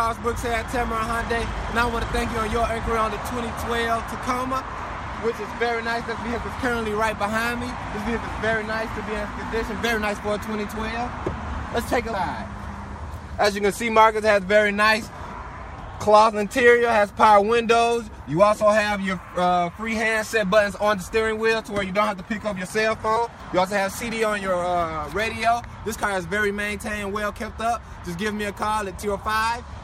Brooks here at Tameron Hyundai, and I want to thank you on your inquiry on the 2012 Tacoma, which is very nice. This vehicle is currently right behind me. This vehicle is very nice to be in condition, very nice for a 2012. Let's take a inside. As you can see, Marcus has very nice Cloth interior has power windows. You also have your uh, free handset buttons on the steering wheel to where you don't have to pick up your cell phone. You also have CD on your uh, radio. This car is very maintained, well kept up. Just give me a call at 205